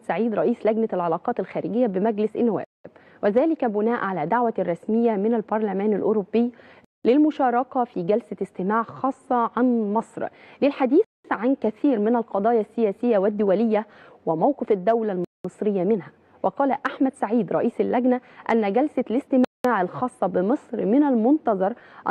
سعيد رئيس لجنه العلاقات الخارجيه بمجلس النواب وذلك بناء على دعوه رسميه من البرلمان الاوروبي للمشاركه في جلسه استماع خاصه عن مصر للحديث عن كثير من القضايا السياسيه والدوليه وموقف الدوله المصريه منها وقال أحمد سعيد رئيس اللجنة أن جلسة الاستماع الخاصة بمصر من المنتظر